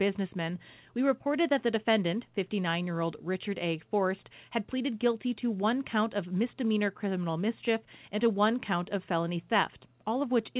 businessman, we reported that the defendant, 59 year old Richard A. Forrest, had pleaded guilty to one count of misdemeanor criminal mischief and to one count of felony theft all of which